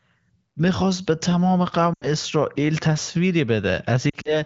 میخواست به تمام قوم اسرائیل تصویری بده از اینکه